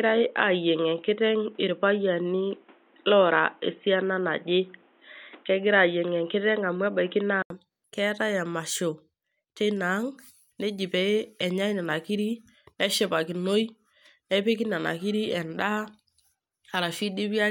kegirai ayieng' enkiteng' irpayiani Lora esiana naje. Kegirai ayieng' enkiteng' amu ebaiki naa keatai emasho te Ina aang', neji pee enyai nena kiri, neshipakinoi, nepiki nena kiri endaa, ashu eidimi